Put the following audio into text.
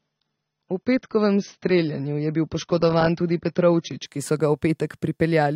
V petkovem streljanju je bil poškodovan tudi Petrovčič, ki so ga v petek pripeljali